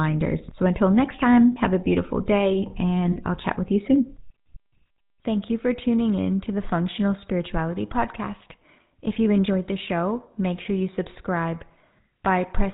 reminders. So until next time, have a beautiful day, and I'll chat with you soon. Thank you for tuning in to the Functional Spirituality Podcast. If you enjoyed the show, make sure you subscribe by pressing